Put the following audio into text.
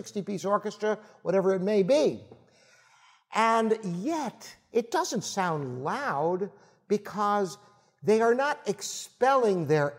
60 piece orchestra, whatever it may be. And yet, it doesn't sound loud because they are not expelling their